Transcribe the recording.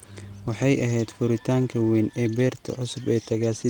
Waxay ahayd furitaanka weyn ee beerta cusub ee tagaasida.